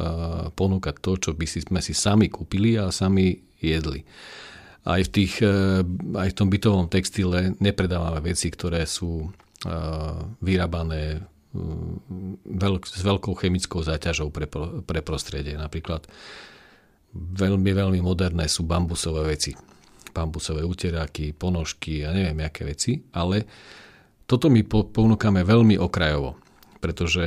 ponúkať to, čo by si, sme si sami kúpili a sami jedli. Aj v, tých, e, aj v tom bytovom textile nepredávame veci, ktoré sú e, vyrábané veľk, s veľkou chemickou záťažou pre, pre prostredie. Napríklad veľmi, veľmi moderné sú bambusové veci bambusové úteráky, ponožky a neviem, aké veci, ale toto my ponúkame veľmi okrajovo, pretože